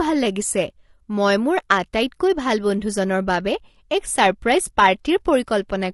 ভাল লাগিছে! মই মোৰ আটাইতকৈ ভাল বন্ধুজনৰ বাবে এক ছাৰপ্ৰাইজ পাৰ্টীৰ পৰিকল্পনা